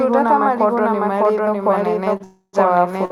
Matunda ta marigũ na makodo nimarĩthoko nene nja ya